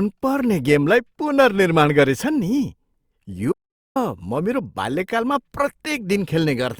मनपर्ने गेमलाई पुनर्निर्माण गरेछन् नि। यो त म मेरो बाल्यकालमा प्रत्येक दिन खेल्ने गर्थेँ।